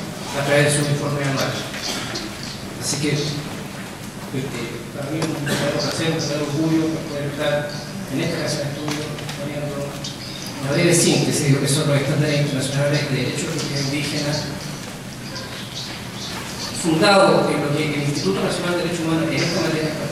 a través de su informe anual Así que para mí es un verdadero placer, un gran orgullo poder estar en esta casa de estudio poniendo la breve síntesis de lo que son los estándares internacionales de derechos de los indígenas fundado en lo que el Instituto Nacional de Derechos Humanos en esta materia en